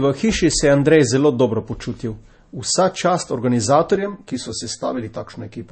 v hiši se je Andrej zelo dobro počutil: "Vsa čast organizatorjem, ki so sestavili takšno ekipo.